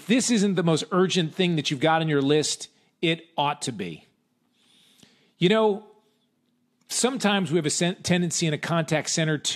this isn't the most urgent thing that you've got on your list, it ought to be. You know, sometimes we have a sen- tendency in a contact center